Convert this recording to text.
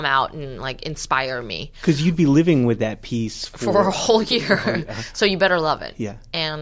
out and like inspire me. Because you'd be living with that piece for, for a whole year, oh, yeah. so you better love it. Yeah, and